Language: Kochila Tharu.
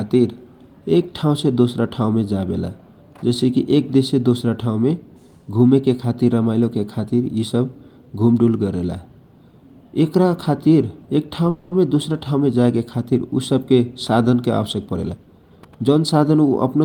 खातिर एक ठाउँ से दोस्रा ठाउँ मे जावेला जैसे कि एक देश से दोस्रा ठाउँमे घुमेके खातिर रमाइलो के खातिर यि सब घुम डुल्ल ऐकरा खातिर एक ठाउँमे दोस्रा ठाउँमे जाएके खातिर उसके साधन के आवश्यक परेला जौन साधन ऊ अपनो